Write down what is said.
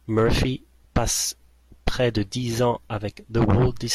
Murphy passe près de dix ans avec The Walt Disney